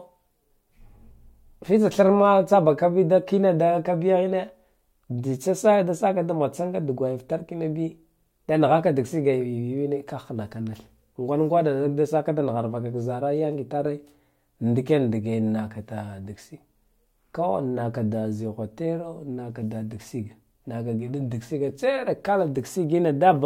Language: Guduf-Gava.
titsathir ma tsabaka bi dakine da ka biya hine jitsa saka sa mugha tsa nga dugwaya fatar kina bi da nighaka digsiga yuyuw in ka henaka nith ngwada ngwada zak da saka da nighar vaka zara yanga itare ndiken dige naka ta digsiga ka in naka da zigho tare in naka de digsiga tsera kalak digsigh ine daba